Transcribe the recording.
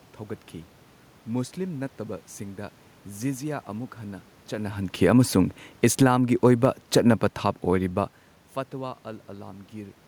ꯊꯧꯒꯠꯈꯤ, ꯃꯨꯁꯂꯤꯝ ꯅꯠꯇꯕꯁꯤꯡꯗ ꯖꯤꯖ꯭ꯌꯥ ꯑꯃꯨꯛ ꯍꯟꯅ ꯆꯠꯅꯍꯟꯈꯤ ꯑꯃꯁꯨꯡ ꯏꯁꯂꯥꯝꯒꯤ ꯑꯣꯏꯕ ꯆꯠꯅ ꯄꯊꯥꯞ ꯑꯣꯏꯔꯤꯕ ꯐꯇꯋ ꯑꯜ ꯑꯂꯥꯝꯒꯤꯔ